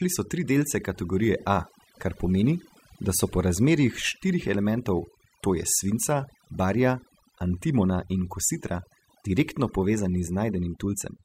so tri delce kategorije A, kar pomeni, da so po razmerjih štirih elementov, to je svinca, barija, antimona in kositra, direktno povezani z najdenim tulcem.